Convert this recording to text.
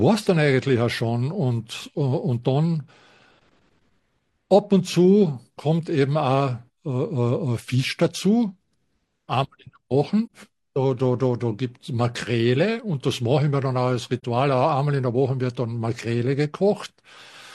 war es dann eigentlich auch schon. Und, äh, und dann Ab und zu kommt eben auch äh, äh, äh, Fisch dazu, einmal in der Woche. Da, da, da, da gibt es Makrele und das machen wir dann auch als Ritual. Auch Einmal in der Woche wird dann Makrele gekocht.